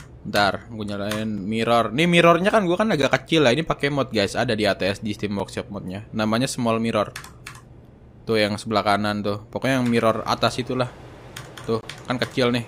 Ntar gue nyalain mirror. Nih mirrornya kan gue kan agak kecil lah. Ini pakai mod guys. Ada di ATS di Steam Workshop modnya. Namanya small mirror. Tuh yang sebelah kanan tuh. Pokoknya yang mirror atas itulah. Tuh, gitu. kan kecil nih,